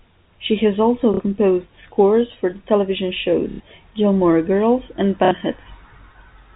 She has also composed scores for the television shows "Gilmore Girls" and "Bunheads".